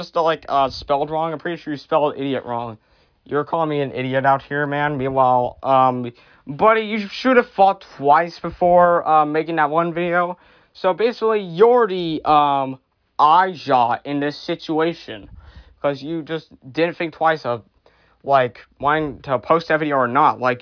just, like, uh, spelled wrong? I'm pretty sure you spelled idiot wrong. You're calling me an idiot out here, man. Meanwhile, um, buddy, you should have fought twice before, uh, making that one video. So basically, you're the, um, I shot in this situation. Because you just didn't think twice of like wanting to post that video or not. Like